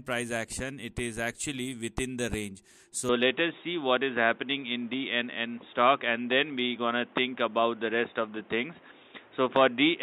price action, it is actually within the range. So, let us see what is happening in DNN stock and then we gonna think about the rest of the things. So for